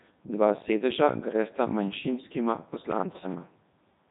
Dva sedeža gresta manjšinskima poslancema.